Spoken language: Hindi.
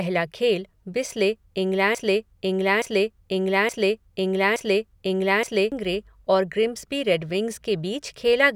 पहला खेल बिस्ले, इंग्लैंड स्टिंगरे और ग्रिम्सबी रेडविंग्स के बीच खेला